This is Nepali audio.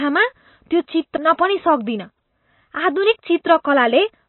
त्यो चित्रकला हेर्न पनि सक्दिनँ, आधुनिक चिकलाले